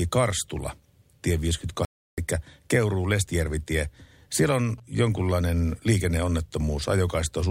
Lehtimäki-Karstula, tie 58, Keuruu Lestijärvi-tie. Siellä on jonkunlainen liikenneonnettomuus, ajokaista on